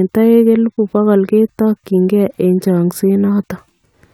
en taeek 100,000 ketakyinkee en chenkseet noton.